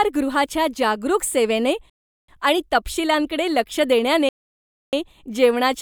उपाहारगृहाच्या जागरूक सेवेने आणि तपशीलांकडे लक्ष देण्याने जेवणाच्या